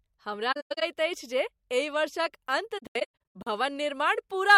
हमरा लगैत अछि जे एहि वर्षक अन्त धरि भवन निर्माण पूरा